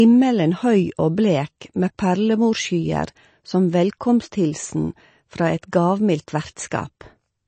Himmelen høy og blek, med perlemorsskyer som velkomsthilsen fra et gavmildt vertskap.